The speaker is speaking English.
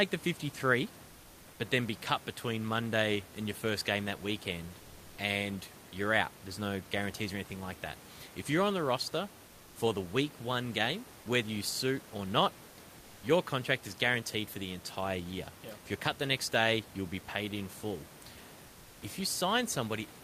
make the 53 but then be cut between Monday and your first game that weekend, and you're out. There's no guarantees or anything like that. If you're on the roster for the week one game, whether you suit or not, your contract is guaranteed for the entire year. Yeah. If you're cut the next day, you'll be paid in full. If you sign somebody